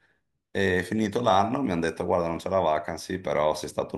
E finito l'anno mi hanno detto: Guarda, non c'è la vacancy, però sei stato